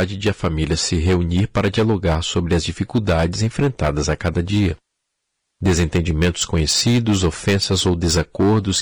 de a família se reunir para dialogar sobre as dificuldades enfrentadas a cada dia. Desentendimentos conhecidos, ofensas ou desacordos